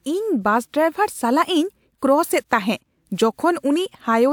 ᱤᱧ bus driver ᱥᱟᱞᱟᱜ ᱤᱧ ᱠᱨᱚᱥ ᱮᱫ ᱛᱟᱦᱮᱸ ᱡᱚᱠᱷᱚᱱ ᱩᱱᱤ ᱦᱟᱭᱳᱭᱮᱨᱮ